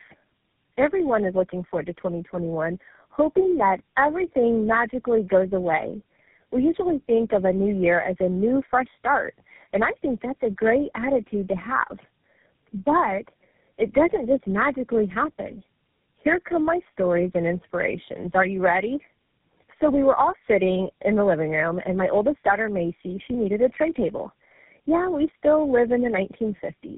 Everyone is looking forward to 2021, hoping that everything magically goes away. We usually think of a new year as a new, fresh start, and I think that's a great attitude to have. But it doesn't just magically happen. Here come my stories and inspirations. Are you ready? So, we were all sitting in the living room, and my oldest daughter, Macy, she needed a tray table. Yeah, we still live in the 1950s.